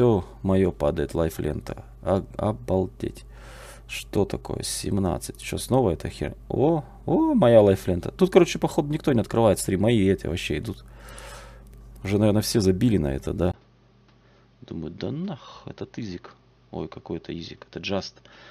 все мое падает, лайф лента. А, обалдеть. Что такое 17? Что, снова это хер? О, о, моя лайфлента. Тут, короче, походу никто не открывает стрим, мои эти вообще идут. Уже, наверное, все забили на это, да? Думаю, да нах, это изик. Ой, какой это изик, это джаст.